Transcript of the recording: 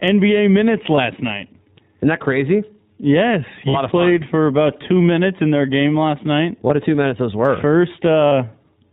NBA minutes last night. Isn't that crazy? Yes, he played fun. for about two minutes in their game last night. What a two minutes those were! First, uh,